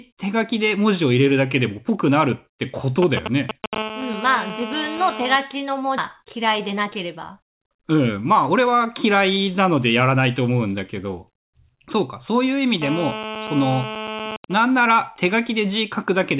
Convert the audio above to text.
手書きで文字を入れるだけでもぽくなるってことだよね。うん、まあ、自分の手書きの文が嫌いでなければ。うん、まあ、俺は嫌いなのでやらないと思うんだけど、そうか、そういう意味でも、その、なんなら手書きで字書くだけ